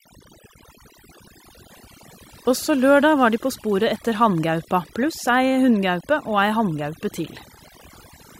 Også lørdag var de på sporet etter hanngaupa, pluss ei hunngaupe og ei hanngaupe til.